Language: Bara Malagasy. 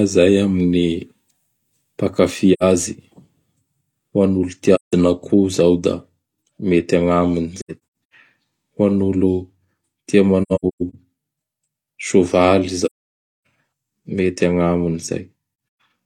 zay amin' ny mpankafy azy. Ho an'olo tia adin'akoho zao da mety agnaminy zay. Ho an'olo tia manao soavaly mety agnaminy zay.